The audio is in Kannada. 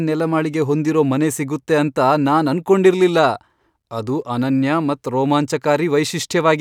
ನೆಲಮಾಳಿಗೆ ಹೊಂದಿರೋ ಮನೆ ಸಿಗುತ್ತೆ ಅಂತ ನಾನ್ ಅನ್ಕೊಂಡಿರ್ಲಿಲ್ಲ, ಅದು ಅನನ್ಯ ಮತ್ ರೋಮಾಂಚಕಾರಿ ವೈಶಿಷ್ಟ್ಯವಾಗಿದೆ.